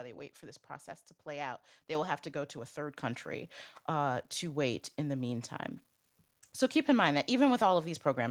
they wait for this process to play out. They will have to go to a third country uh, to wait in the meantime. So keep in mind that even with all of these programs